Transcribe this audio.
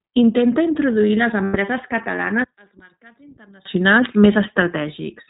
Intenta introduir les empreses catalanes als mercats internacionals més estratègics.